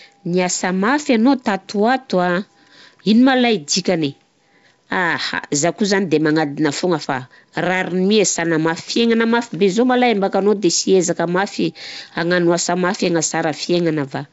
Niasa mafy anao tato ato an, ino ma lahy tsikane? Aha, zah koa zany de magnadina foana fa rariny mi hiasana fiainagna mafy be zao ma lay mbaka anao sy hiezaka mafy. Hagnano asa mafy hagnasara fiainagna fa